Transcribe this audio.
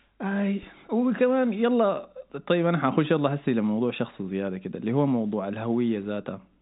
اي وكمان يلا طيب انا حاخش يلا هسي لموضوع شخص زيادة كده اللي هو موضوع الهوية ذاتها